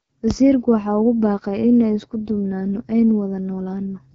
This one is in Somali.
Wasiirku waxa uu ugu baaqay in aynu isku duubnano oo aynu wada noolaano.